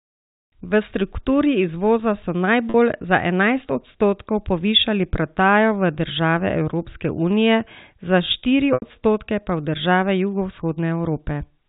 V strukturi izvoza so najbolj, za enajst odstotkov, povišali prodajo v države Evropske unije, za štiri odstotke pa v države jugovzhodne Evrope.